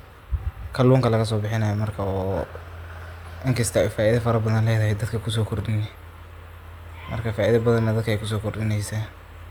kalunka lagasobixinayo marka oo inkasta faidha farabadhan ay kusokordini marka faidha badhan dadka